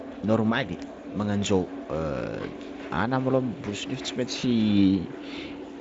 normaly mananzao anao môlo miborosy nify tsy maintsy